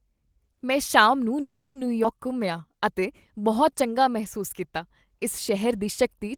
ਮੈਂ ਸ਼ਾਮ ਨੂੰ ਨਿਊਯਾਰਕ ਘੁੰਮਿਆ ਅਤੇ ਬਹੁਤ ਚੰਗਾ ਮਹਿਸੂਸ ਕੀਤਾ। ਇਸ ਸ਼ਹਿਰ ਦੀ ਸ਼ਕਤੀ